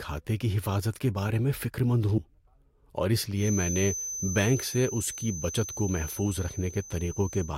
کھاتے کی حافظت کے بارے میں فکر مند ہوں اور اس لیے میں نے بینک سے اس کی بچت کو محفوظ رکھنے کے طریقوں کے